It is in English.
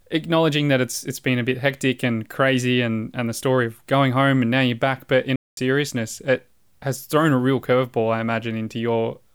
acknowledging that it's it's been a bit hectic and crazy and and the story of going home and now you're back but in seriousness it has thrown a real curveball i imagine into your